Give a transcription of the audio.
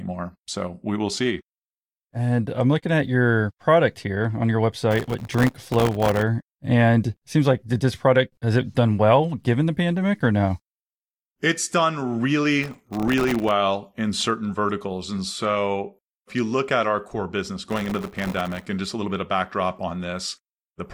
anymore. So we will see. And I'm looking at your product here on your website, what drink flow water. And seems like did this product has it done well given the pandemic or no? It's done really, really well in certain verticals. And so if you look at our core business going into the pandemic and just a little bit of backdrop on this, the